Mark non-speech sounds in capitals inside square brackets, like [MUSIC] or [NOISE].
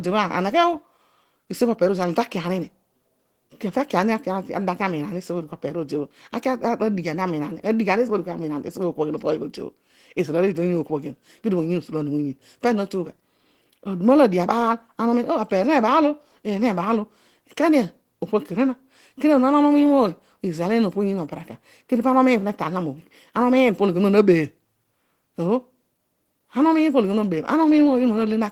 odibhō aneghe ō, aami taki anini tesiōbhō opeer odiōbhō adigh aani amiinani. [UNINTELLIGIBLE] izal aroiy idi moyiin ookobhoghian kedio oyiin otulanio moyiin, pezo notugh gha? Aduna lo adio abaal ō opeer nebaal ō, a daniel [UNINTELLIGIBLE] izal eena oyiin obaraka, kedio ibha ana omiin odi pune tal zina mobho, po ologhi onuma na beeb ō! Ana umiin pologhi onuma nabeebh. Ana